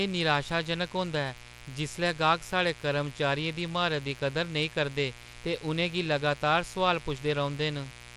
एह् निराशाजनक होंदा ऐ जिसलै गाह्क साढ़े कर्मचारियें दी म्हारता दी कदर नेईं करदे ते उʼनें गी लगातार सोआल पुछदे रौंह्‌दे न।